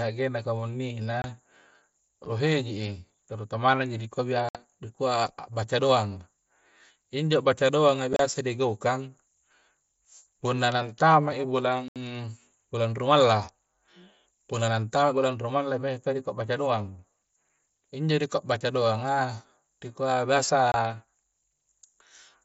hagenna kammunina lohe ji i tarutamana injo dikua bia, dikua a' baca doa iya injo a' baca doa na biasa digaukang punna lantamai bulang, bulang rumalla', punna nantamai bulang rumalla bede ta kua dibaca doa injo ko dibaca doanga dikua biasa